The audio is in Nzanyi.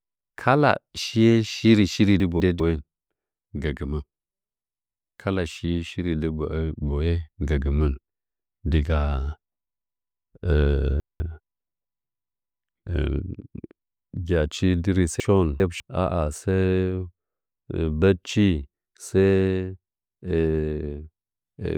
kala shiye shiri shiri di boyen gəgɨməm kalashi shiren boye gəginin diga ja'achi adi reception 'a'a sən gbəɗchi sei